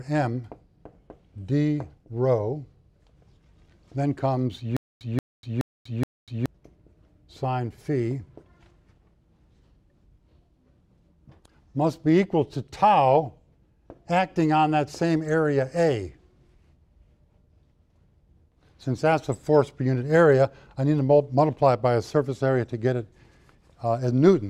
m d rho then comes u sine phi must be equal to tau acting on that same area A. Since that's a force per unit area, I need to multiply it by a surface area to get it uh, in newtons.